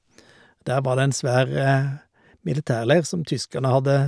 Der var det en svær militærleir som tyskerne hadde